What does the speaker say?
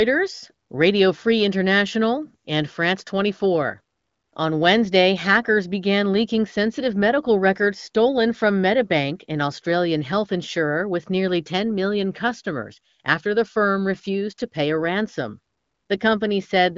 Reuters, Radio Free International, and France 24. On Wednesday, hackers began leaking sensitive medical records stolen from Medibank, an Australian health insurer with nearly 10 million customers, after the firm refused to pay a ransom. The company said